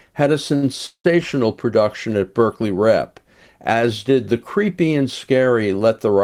had a sensational production at Berkeley Rep, as did the creepy and scary Let the